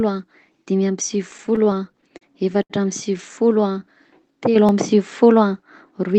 a, dimy amby sivifolo a, efatra amby sivifolo a, telo amby sivifolo a, roy